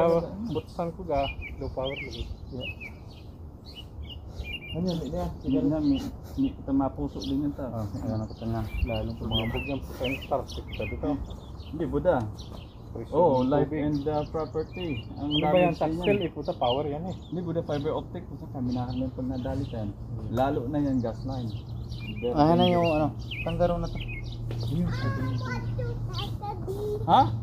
tawa ko ga low power lagi ya ano yun niya hindi na hindi kita mapuso din yun ta oh, ayan ako tanga lalong pumabog yan puta yung sa stick ka dito hindi buda Oh, life and uh, property. Ang ano ba yan? Taxel eh, puta power yan eh. Hindi, buda fiber optic. Puta kami na kami pag nadalit yan. Hmm. Lalo na yan gas line. Ah, na ano yung ano, kangaroo na to. Ha?